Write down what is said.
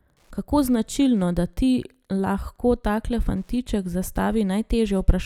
Kako značilno, da ti lahko takle fantiček zastavi najtežje